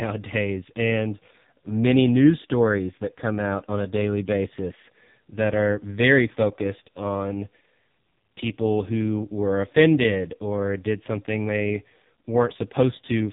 nowadays and many news stories that come out on a daily basis that are very focused on people who were offended or did something they weren't supposed to